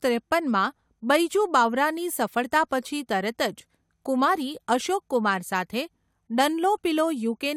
ત્રેપનમાં, બૈજુ બાવરાની સફળતા પછી તરત જ, કુમારી અશોક કુમાર સાથે ડનલોપિલો યુકેની